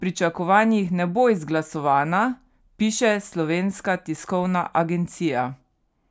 pričakovanjih ne bo izglasovana, piše Slovenska tiskovna agencija.